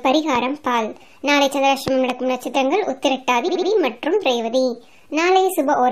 பரிகாரம் பால் நாளை சந்திராசிரமம் நடக்கும் நட்சத்திரங்கள் உத்திரட்டாதி மற்றும் ரேவதி நாளை சுப